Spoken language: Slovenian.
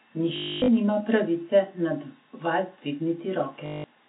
Nihče nima pravice nad vas dvigniti roke.